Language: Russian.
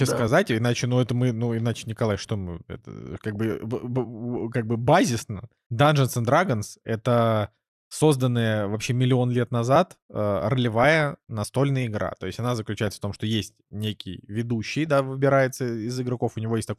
ну, да. сказать, иначе, ну это мы, ну иначе, Николай, что мы, это, как бы, как бы базисно, Dungeons and Dragons — это созданная вообще миллион лет назад э, ролевая настольная игра. То есть она заключается в том, что есть некий ведущий, да, выбирается из игроков, у него есть такой